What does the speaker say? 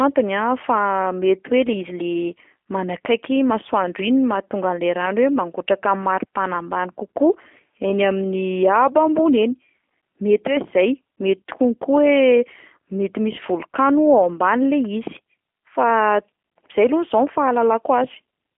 antony a, fa mety hoe le izy le manakaiky masoandro iny no mahatonga an'le rano hoe mangotraka amin'ny maripana ambany kokoa eny amin'ny haambo ambony eny, mety hoe zay, mety konko hoe mety misy vôlkano ao ambanin'le izy, fa zay aloha zao no fahalalako azy.